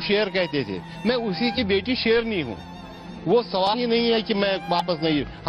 शेर कहते थे मैं उसी की बेटी शेर नहीं हूँ वो सवाल ही नहीं है कि मैं वापस नहीं